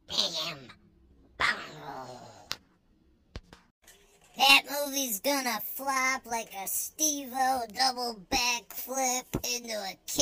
That movie's gonna flop like a Steve-O double backflip into a